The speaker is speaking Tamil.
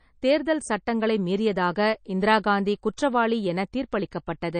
தேர்தல் சட்டங்களை மீறியதாக இந்திரா காந்தி குற்றவாளி என தீர்ப்பளிக்கப்பட்டது.